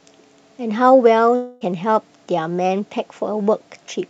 and how well can help their men pack for A work trip